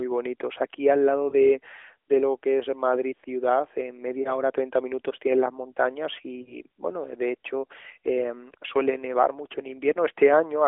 bonitos. Aquí al lado de, de lo que es Madrid ciudad, en media hora, 30 minutos tienes las montañas y bueno, de de hecho eh, suele nevar mucho en invierno. Este año